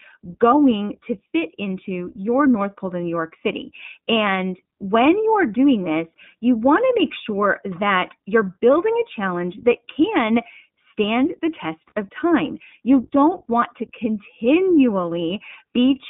going to fit into your North Pole to New York City? And when you are doing this, you want to make sure that you're building a challenge that can stand the test of time. You don't want to continually be